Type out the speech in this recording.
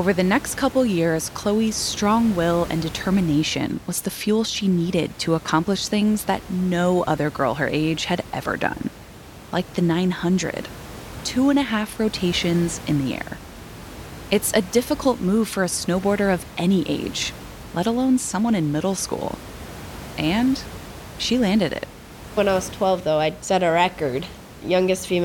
Over the next couple years, Chloe's strong will and determination was the fuel she needed to accomplish things that no other girl her age had ever done, like the 900, two and a half rotations in the air. It's a difficult move for a snowboarder of any age, let alone someone in middle school. And she landed it. When I was 12, though, I set a record youngest female